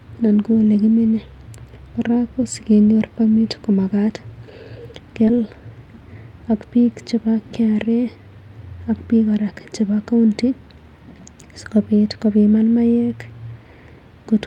anan ko ole kimenye. Kora ko sikenyor permit komagat keng'alal ak biik chebo KRA ak biik kora chebo county sikobit kopiman maiywek kotko